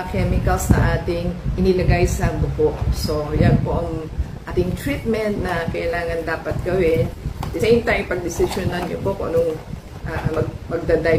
chemicals na ating inilagay sa buhok. So, yan po ang ating treatment na kailangan dapat gawin the same time, pagdesisyonan niyo po kung anong uh, mag, magdaday